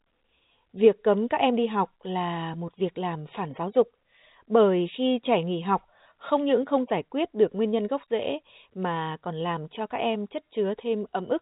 việc cấm các em đi học là một việc làm phản giáo dục bởi khi trẻ nghỉ học không những không giải quyết được nguyên nhân gốc rễ mà còn làm cho các em chất chứa thêm ấm ức